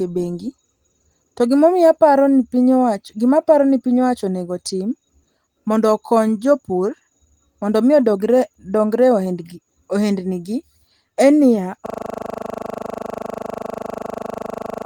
e bengi to gima aparo ni piny owacho onego tim mondo okony jopur mondo omi odongre ohendnigi en niya,